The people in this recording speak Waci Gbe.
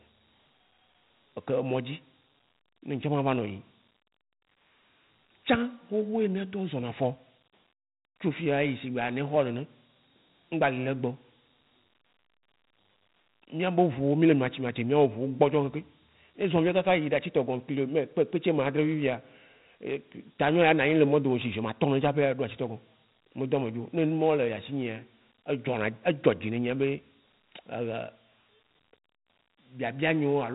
emɔ dzi ne ŋtsã mava nɔ yiyim. Tsã xoxo ye mìa tɔwo zɔna afɔ, tsɔ fiya ayi shigbe aneho nene, mgba li le egbea o. Mìabe ʋuwo, mì le matsi matsi, mìabe ʋuwo gbɔdzɔ keŋkeŋ, ne zɔ via kaka yi atitɔŋgɔ kpeti ame ãdrẽ fifia, tamenyo ya nanyi le mɔ dome sie zi amatɔ̃ nene tsaƒe laɖo atitɔŋgɔa, me dɔ̃ amedzi o. Ne numɔwo le asinyea, edzɔna dzi edzɔdzi ne nye ya be biabianyewo, alo